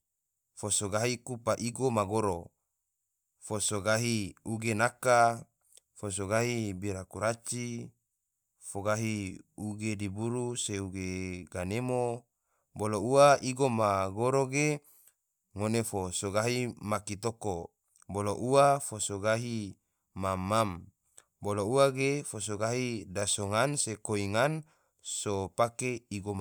fo so gahi kupa igo ma goro, fo so gahi ugge naka, fo so gahi bira kuraci, fo gahi uge diburu, se uge ganemo, bolo ua igo ma goro ge ngone fo so gahi magi toko, bolo ua fo so gahi mam-mam, bolo ua ge fo so daso ngan, se koi ngan, so pake igo